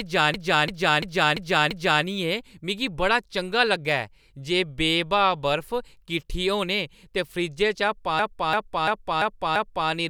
जानियै मिगी बड़ा चंगा लग्गा ऐ जे बे-ब्हा बर्फ कट्ठी होने ते फ्रिज्जै चा पानी